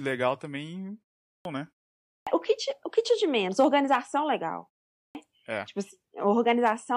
legal, também é né? É, o kit, o kit de menos, organização legal, É. Tipo assim, organização